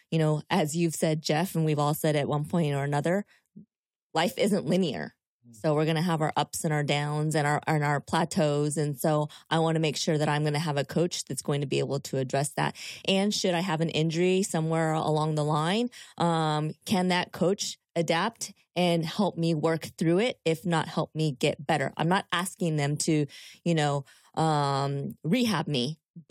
you know, as you've said, Jeff, and we've all said at one point or another, life isn't linear. So we're going to have our ups and our downs and our and our plateaus and so I want to make sure that I'm going to have a coach that's going to be able to address that. And should I have an injury somewhere along the line, um, can that coach adapt and help me work through it if not help me get better. I'm not asking them to, you know, um, rehab me,